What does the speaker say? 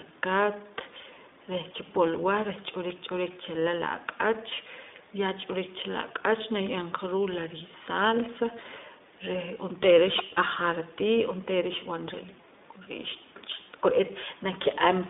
xunakat reh chipulwa reh ch'urik ch'urik chila la ak'ach ya ch'urik cha la ak'ach naye'em qa ruu' la risalsa reh onteera xp'ajara tii onteera xb'anara kore'eet nake'am